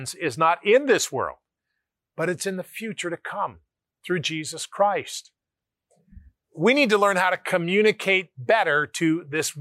is not in this world, but it's in the future to come through Jesus Christ we need to learn how to communicate better to this